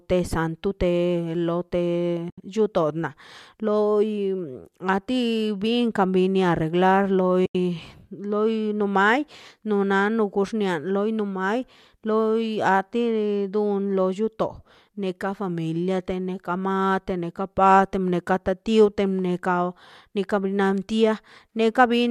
te ne santo de lo te llunto na loi a ti binkan bine arreglarlo loi loi no mai no na tox kwian nai loi iate du dun lo lluto neka familia dene ka mate de neka pate neka ta tio te nekaw ti kabi nan tia neka bino